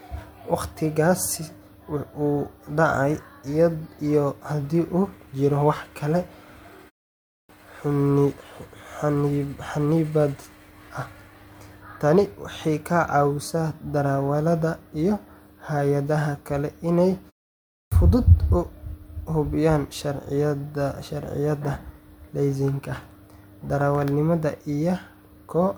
waqtigiisa uu dhacayo, iyo haddii uu jiro wax kale xannibaad ah. Tani waxay ka caawisaa darawallada iyo hay’adaha kale inay fudud u hubiyaan sharciyadda laysanka darawalnimada iyagoo